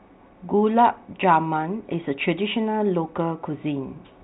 Gulab Jamun IS A Traditional Local Cuisine